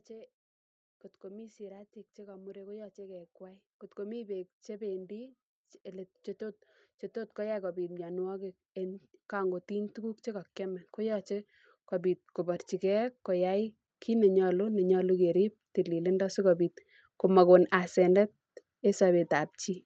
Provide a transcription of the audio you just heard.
Yochei kot komi siratik chekamuren koyachei kekwai, kot komi beek chebendi cheos kokany kobiit mianwogik eng kangotiny tukuk chekiamei koyachei kobiit kobarchingei koyai kiit nenyolu, nenyolu kerip tililindo sikopit amakon asenet eng sobet ab chii.